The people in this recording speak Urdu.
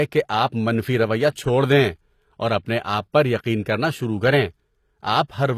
کہ آپ منفی رویہ چھوڑ دیں اور اپنے آپ پر یقین کرنا شروع کریں۔ آپ ہر